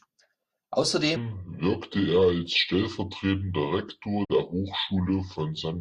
Außerdem wirkte er als stellvertretender Rektor der Hochschule von